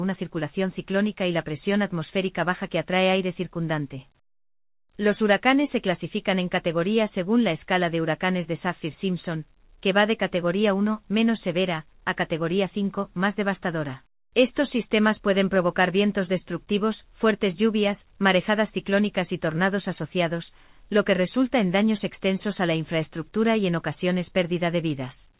una circulación ciclónica y la presión atmosférica baja que atrae aire circundante. Los huracanes se clasifican en categorías según la escala de huracanes de Saffir-Simpson, que va de categoría 1, menos severa, a categoría 5, más devastadora. Estos sistemas pueden provocar vientos destructivos, fuertes lluvias, marejadas ciclónicas y tornados asociados, lo que resulta en daños extensos a la infraestructura y en ocasiones pérdida de vidas.